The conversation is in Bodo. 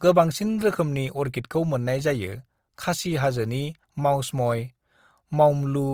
गोबांसिन रोखोमनि अर्किडखौ मोननाय जायो, खासी हाजोनि मावसमई, मावमलुह